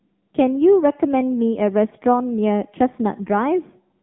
can you recommend me a restaurant near Chestnut Drive